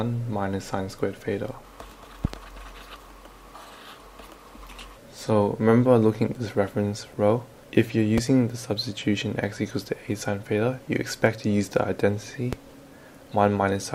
1 minus sine squared theta So remember looking at this reference row, if you're using the substitution x equals to a sine theta, you expect to use the identity 1 minus